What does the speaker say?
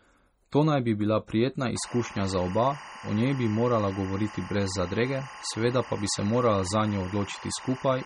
To naj bi bila prijetna izkušnja za oba, o njej bi morala govoriti brez zadrege, seveda pa bi se morala zanjo odločiti skupaj